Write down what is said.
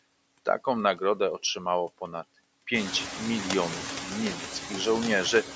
taką nagrodę otrzymało ponad 5 milionów niemieckich żołnierzy,